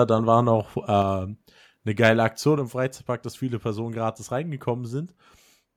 dann war noch äh, eine geile Aktion im Freizeitpark, dass viele Personen gratis reingekommen sind.